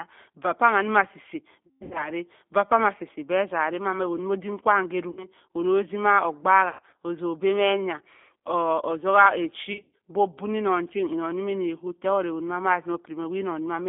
vapaam anamma asi be zeh arra odoma odim kwaam khe eronyi onozima odaak-ua ozu bame ozuk-ua agi-e bo obuuhi ennnon ting, ennon namme ewott, ttewott awu-da ttiri pyiri ma owuri ennon ma